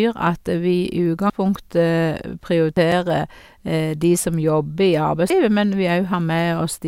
at vi i utgangspunktet prioriterer de som jobber i arbeidslivet, men vi òg har med oss